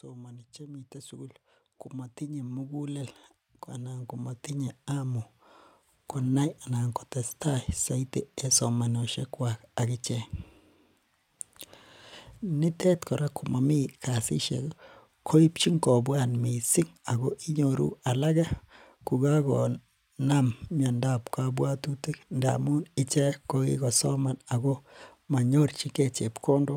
somani komatinye mugulel anan komatinye amu konai anan kotesetai saiti en somanosiek kuak. Akichek. Nitet kora Mami kasisiek ih keibchin kobuat missing ako inyoru alake ko kakonam miandab kabuatutikamun ichek ko kikosoman ako manyorchike chebkondok